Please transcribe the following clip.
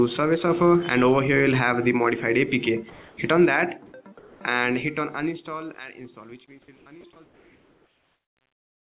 Subway Surfer and over here you'll have the modified APK hit on that and hit on uninstall and install which means you'll uninstall the original version and install the modified